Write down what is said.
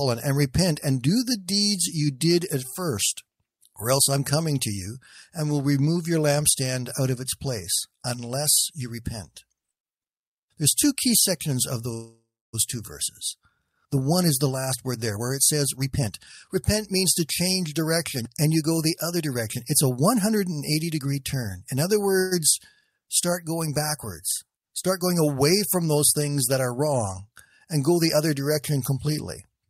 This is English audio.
and repent and do the deeds you did at first, or else I'm coming to you and will remove your lampstand out of its place unless you repent. There's two key sections of those two verses. The one is the last word there where it says repent. Repent means to change direction and you go the other direction. It's a 180 degree turn. In other words, start going backwards. Start going away from those things that are wrong and go the other direction completely.